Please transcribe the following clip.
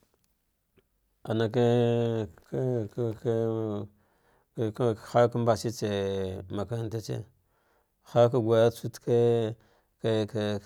anake k eke har va mbase tsane makaranta tse harka guyel tsa wud k eve